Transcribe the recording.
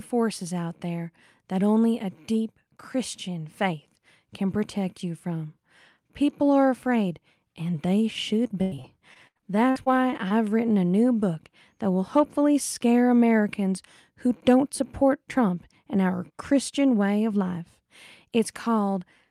forces out there that only a deep Christian faith can protect you from. People are afraid, and they should be. That's why I've written a new book that will hopefully scare Americans who don't support Trump and our Christian way of life. It's called